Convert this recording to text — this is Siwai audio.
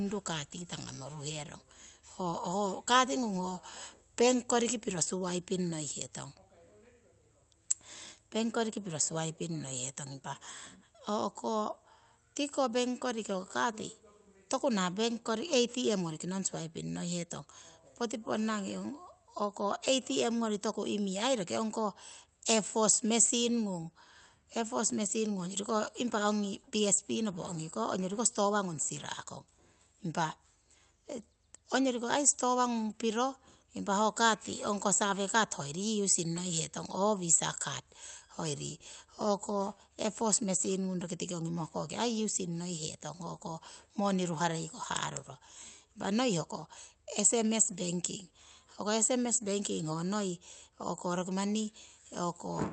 kundu card yii tangamo uruherong, ho kati ngung ho pengki koriki piro suwaiping ngoihetong. impa o'ko tiko pengki koriko hoko kati, tokunah pengki koriki atm ngoriki nong suwaiping ngoihetong. Poti ponnangi atm ngori toku imii ai roki ongkoh eftptos machine ngung, eftptos machine ngung impa ongi koh bsp nopo ongyori koh stowa ngung rira'kong. Impa ongyori koh stowa ngung piro impa ho kati ongkoh save card hoyori using noihetong oo visa card hoyori o'ko eftptos machine using ngonghenog tiki ongi mohkoki moni ruhareino haruro. Impa noi hoko sms banking hoko sms banking hoko noi